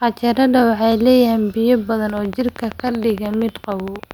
Qajaarada waxay leeyihiin biyo badan oo jidhka ka dhiga mid qabow.